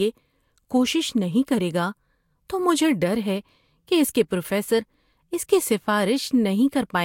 کوشش نہیں کرے گا تو مجھے ڈر ہے کہ اس کے پروفیسر اس کی سفارش نہیں کر پائیں